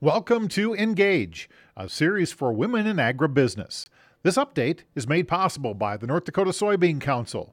Welcome to Engage, a series for women in agribusiness. This update is made possible by the North Dakota Soybean Council,